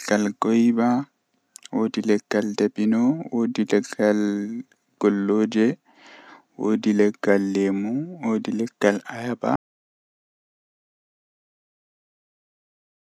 wawi kuugal bookaaku masin odon siira himbe nyende goo odon joodi odon siira o andaa sei o fecciti kosde maako bee siri maako man oo kosde maako wurti o dari odon wooka egaa nyende man